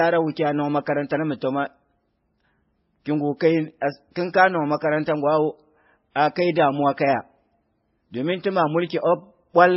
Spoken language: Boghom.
yaara nukyai nong makarantana mi toma. Kign kei khin kai nong makaranta gwawu, a kei damuwa keiya. Domin ti maa mulki ob bwal